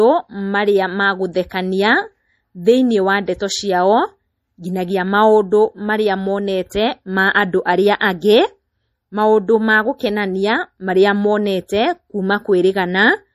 marĩa magũthekania thĩinĩ wa ndeto ciao, nginyagia maũndũ marĩa monete ma andũ arĩa angĩ, nginyagia maũndũ magũkenania marĩa monete kuma kwĩrĩgana,